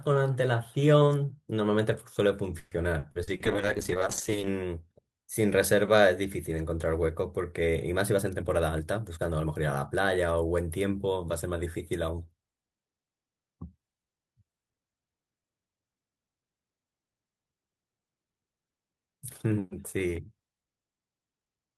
con antelación, normalmente fu- suele funcionar, pero sí que es verdad que si vas sin, sin reserva es difícil encontrar hueco, porque, y más si vas en temporada alta, buscando a lo mejor ir a la playa o buen tiempo, va a ser más difícil aún. Sí.